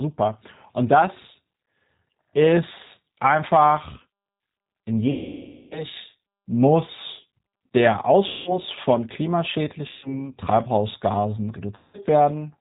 super. Und das ist einfach in jedem Bereich muss der Ausstoß von klimaschädlichen Treibhausgasen reduziert werden.